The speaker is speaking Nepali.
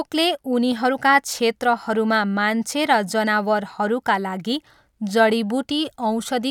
उनीहरूका क्षेत्रहरूमा मान्छे र जनावरहरूका लागि जडीबुटी औषधिको